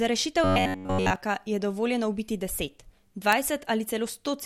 Za rešitev enega vojaka je dovoljeno ubiti deset, dvajset ali sto